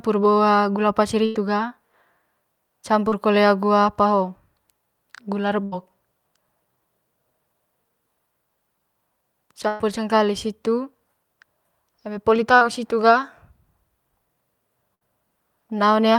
campur laku gula pasir hitu ga campur kole agu apa ho gula rebok campur cenkali situ ga naa